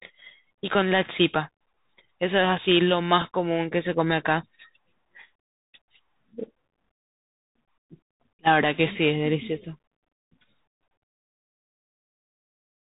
y con la chipa. Eso es así lo más común que se come acá. La verdad que sí, es delicioso.